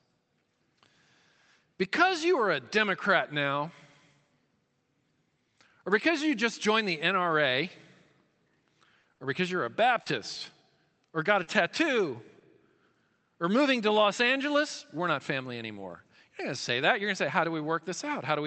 Because you are a Democrat now, or because you just joined the NRA, or because you're a Baptist, or got a tattoo, or moving to Los Angeles, we're not family anymore. You're not going to say that. You're going to say, how do we work this out? How do we